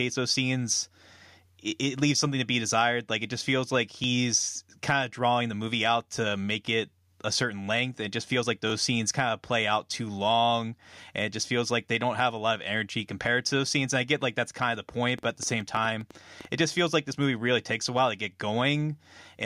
those scenes it, leaves something to be desired. Like it just feels like he's kind of drawing the movie out to make it a certain length. It just feels like those scenes kind of play out too long, and it just feels like they don't have a lot of energy compared to those scenes. And I get like that's kind of the point, but at the same time, it just feels like this movie really takes a while to get going.